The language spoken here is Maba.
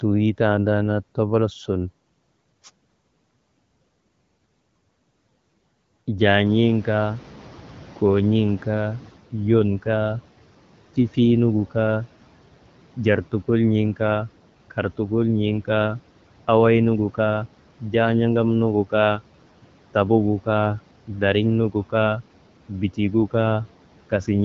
wiitandaanaa tobolos sun, jaan̰in kaa, koon̰in kaa, yon kaa, tifiinugu kaa, jartuŋulin kaa, kartuŋulin kaa, awan nugu kaa, jaa n̰aŋam nugu kaa, tabugu kaa, dariŋ nugu kaa, kasin̰ii